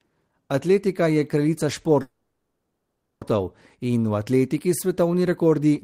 Atletika je kraljica športov in v atletiki svetovni rekordi